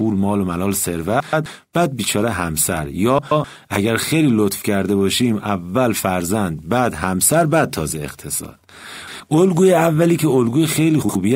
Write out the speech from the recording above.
پول مال و ملال ثروت بعد بیچاره همسر یا اگر خیلی لطف کرده باشیم اول فرزند بعد همسر بعد تازه اقتصاد الگوی اولی که الگوی خیلی خوبیه